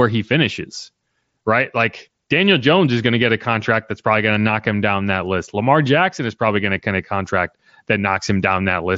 where he finishes, right? Like Daniel Jones is going to get a contract that's probably going to knock him down that list. Lamar Jackson is probably going to kind of contract that knocks him down that list,